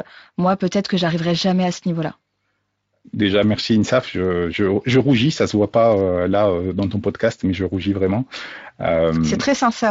moi peut-être que j'arriverai jamais à ce niveau-là Déjà, merci Insaf. Je, rougis, ça se voit pas euh, là euh, dans ton podcast, mais je rougis vraiment. Euh, c'est très sincère